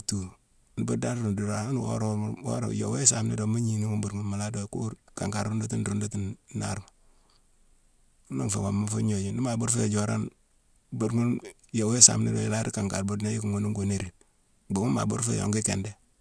tuu. Ni buuna a rundu hana wora-wora-yowuyé saam ni dorong, mu gnighi ghune buudeghune, mu la di keur kankar rundutu nrundutu nnaarma. Ghuna nfé woma fu gnojuma; ni ma bur fo i joorong, buude ghune yowuyé saam ni dorong i la di kankar buudena yicki ghune ngo néérine. Mbuughune maa bur fo iyongu ikindé.